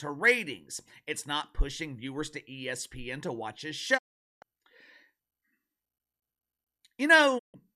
ratings. It's not pushing viewers to ESPN to watch his show. You know,